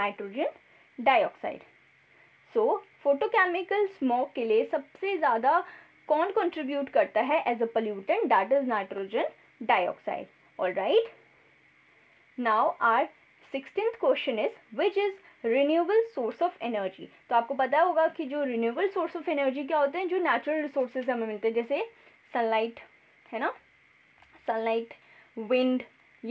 nitrogen dioxide so photochemical smog के लिए सबसे ज़्यादा कौन कंट्रीब्यूट करता है as a pollutant that is nitrogen dioxide all right now are sixteen question is which is renewable source of energy तो आपको पता होगा कि जो रिन्यूएबल सोर्स ऑफ एनर्जी क्या होते हैं जो नेचुरल रिसोर्सेज हमें मिलते हैं जैसे सनलाइट है ना सनलाइट विंड